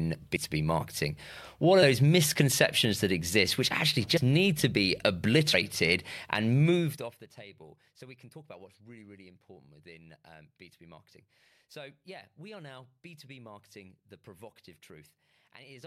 B2B marketing. What are those misconceptions that exist which actually just need to be obliterated and moved off the table so we can talk about what's really, really important within um, B2B marketing? So, yeah, we are now B2B marketing the provocative truth. And it is